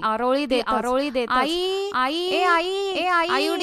ती आरोळी देतच आई ए आई